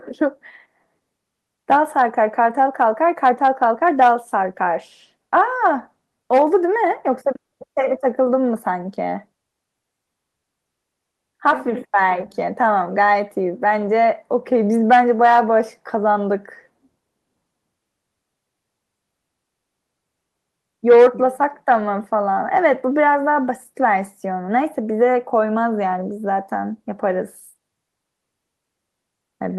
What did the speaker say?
Dal sarkar, kartal kalkar, kartal kalkar, dal sarkar. Aa, oldu değil mi? Yoksa bir şeyde takıldım mı sanki? Hafif belki. Tamam, gayet iyi. Bence okey. Biz bence bayağı bağışık kazandık. Yoğurtlasak da mı falan. Evet, bu biraz daha basit versiyonu. Neyse bize koymaz yani. Biz zaten yaparız. Hadi.